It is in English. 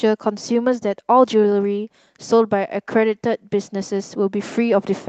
consumers that all jewellery sold by accredited businesses will be free of